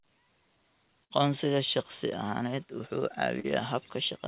Aqoonsiga shakhsi ahaaneed wuxuu caawiyaa habka shaqada.